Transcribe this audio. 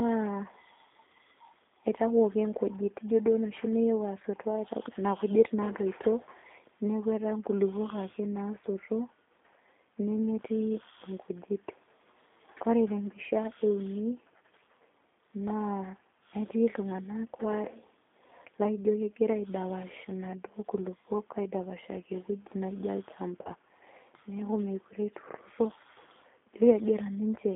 naa eitawuoki nkujit ijio duo enoshi niyewuo asotu nkujit natoito neeku etaa nkulupuok ake nasoto nemetii nkujit ore tee mpisha ee uni naa etii iltung'ana are laijio kegira aidapsh enaduo kulupuok aidapashaki ewuelji naijio olchamba kegira niche